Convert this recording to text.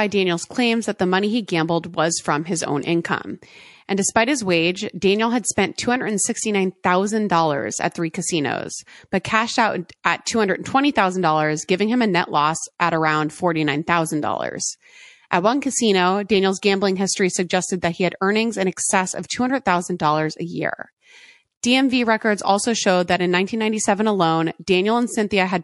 Daniel's claims that the money he gambled was from his own income. And despite his wage, Daniel had spent $269,000 at three casinos, but cashed out at $220,000, giving him a net loss at around $49,000. At one casino, Daniel's gambling history suggested that he had earnings in excess of $200,000 a year. DMV records also showed that in 1997 alone, Daniel and Cynthia had